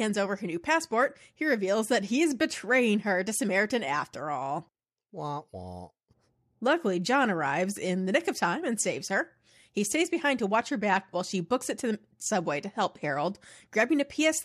hands over her new passport, he reveals that he is betraying her to Samaritan after all. Wah, wah. Luckily, John arrives in the nick of time and saves her. He stays behind to watch her back while she books it to the subway to help Harold, grabbing a PS3